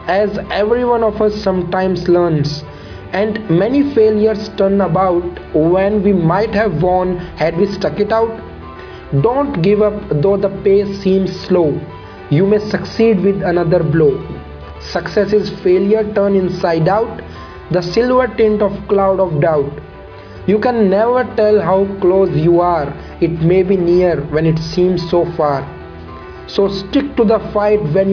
as every one of us sometimes learns and many failures turn about when we might have won had we stuck it out. Don't give up though the pace seems slow. You may succeed with another blow. Success is failure turned inside out, the silver tint of cloud of doubt. You can never tell how close you are, it may be near when it seems so far. So stick to the fight when